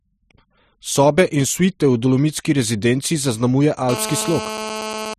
Sobe in suite v dolomitski rezidenci zaznamuje alpski slog.